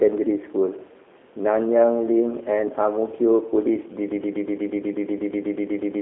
Secondary School Nanyang Link and Ang Mo Kio Police